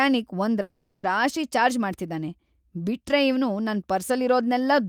Mechanic ಒಂದ್ರಾಶಿ charge ಮಾಡ್ತಿದಾನೆ. ಬಿಟ್ರೆ ಇವ್ನು ನನ್‌ ಪರ್ಸಲ್ಲಿರೋದ್ನೆಲ್ಲ